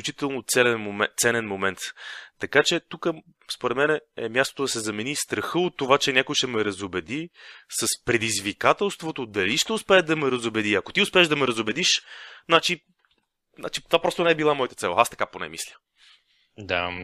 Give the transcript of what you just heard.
изключително ценен момент. Ценен момент. Така че тук, според мен, е мястото да се замени страха от това, че някой ще ме разобеди, с предизвикателството дали ще успее да ме разобеди. Ако ти успееш да ме разобедиш, значи, значи това просто не е била моята цел. Аз така поне мисля. Да,